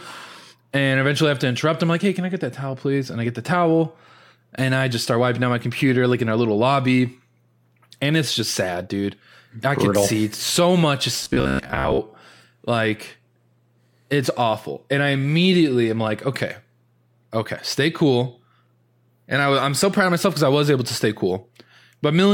and eventually I have to interrupt. I'm like, hey, can I get that towel, please? And I get the towel, and I just start wiping down my computer, like in our little lobby, and it's just sad, dude. I can see so much is spilling out, like it's awful. And I immediately am like, okay, okay, stay cool. And I, I'm so proud of myself because I was able to stay cool. But a million